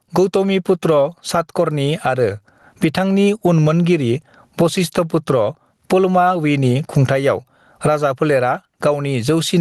गौतमीपुत्र सातकर्णी आरो बिथांनि उनमोनगिरि वशिष्ठपुत्र पुलमावीनि खुंथाइयाव राजाफोलेरा गावनि जौसिनाव